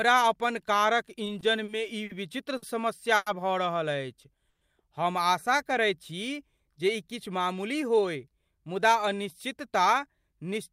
अपन कारक इन्जनमे ई विचित्र समस्या भऽ रहल अछि। हम आशा करैत छी जे ई किछु मामूली होइ , मुदा अनिश्चितता